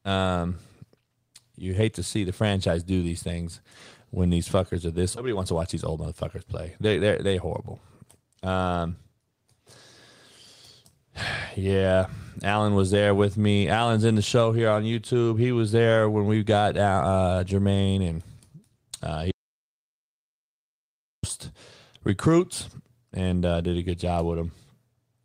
um, you hate to see the franchise do these things when these fuckers are this Nobody wants to watch these old motherfuckers play. They they they horrible. Um, yeah, Alan was there with me. Alan's in the show here on YouTube. He was there when we got uh, Jermaine and uh, he host recruits and uh, did a good job with him.